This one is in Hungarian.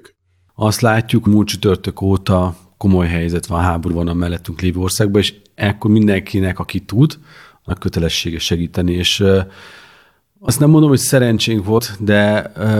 Azt látjuk, múlt csütörtök óta komoly helyzet van, háború van a mellettünk lévő országban, és ekkor mindenkinek, aki tud, annak kötelessége segíteni, és azt nem mondom, hogy szerencsénk volt, de